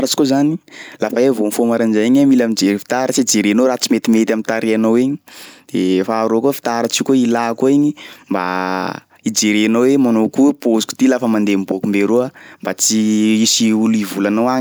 koa zany, lafa iha vao mifoha maraindray igny e mila mijery fitaratsy, jerenao raha tsy metimety am'tarehinao igny de faharoa koa fitaratsy io koa ilà koa igny mba ijerenao koa hoe manao akory pôziko ty lafa mandeha miboaky mberoa mba tsy hisy olo hivola anao